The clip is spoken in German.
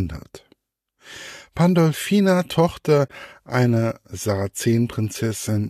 Jahrhundert. Pandolfina Tochter einer Sarazenprinzessin